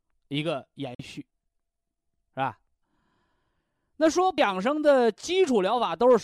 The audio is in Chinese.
一个延续，是吧？那说养生的基础疗法都是